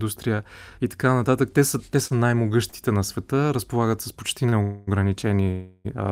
и така нататък. Те са, те са най-могъщите на света, разполагат с почти неограничени а,